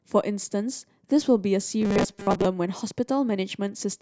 for instance this will be a serious problem when hospital management systems